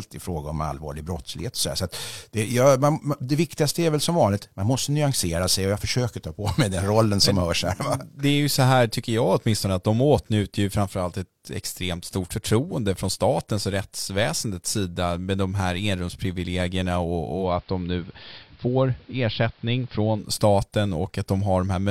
i fråga om allvarlig brottslighet. Så, så det, ja, man, det viktigaste är väl som vanligt, man måste nyansera sig och jag försöker ta på mig den rollen som Men, hörs här. Va? Det är ju så här, tycker jag åtminstone, att de åtnjuter ju framförallt ett extremt stort förtroende från statens och rättsväsendets sida med de här enrumsprivilegierna och, och, att de nu får ersättning från staten och att de har de här